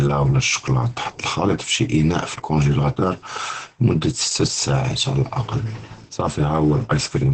בַּאש לְפַנִי אוֹ שׁוֹקֻלַאט, חַט לַחַאיְט בְּשִי אִנַּאֶא פְּלַקוֹנְגִ'לַאטוֹר מֻדַה שֵת סָעָאת עַל לְאָקַל, סָאפִי הַוָא לַאִיסְקְרִים